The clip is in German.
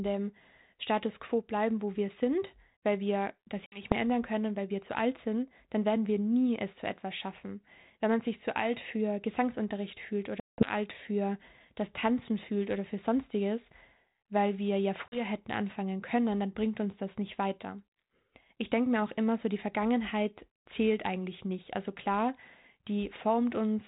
dem Status quo bleiben, wo wir sind, weil wir das mehr ändern können, weil wir zu alt sind, dann werden wir nie es zu etwas schaffen. Wenn man sich zu alt für Gesangsunterricht fühlt oder alt für das Tanzen fühlt oder für sonstiges, weil wir ja früher hätten anfangen können, dann bringt uns das nicht weiter. Ich denke mir auch immer so, die Vergangenheit zählt eigentlich nicht. Also klar, die formt uns